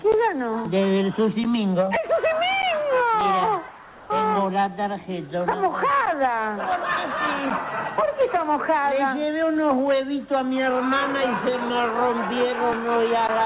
¿Qué ganó? Desde el Susimingo. ¡El Susimingo! Mira, tengo la tarjeta. Está mojada. ¿Por qué sí? ¿Por mojada. Le llevé unos huevitos a mi hermana y se me rompieron hoy a la